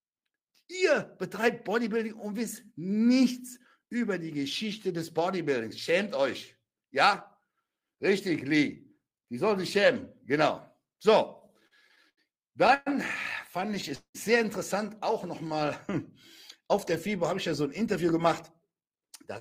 Ihr betreibt Bodybuilding und wisst nichts über die Geschichte des Bodybuildings. Schämt euch. Ja? Richtig, Lee. Die sollen sich schämen. Genau. So. Dann fand ich es sehr interessant, auch nochmal auf der FIBO habe ich ja so ein Interview gemacht. Das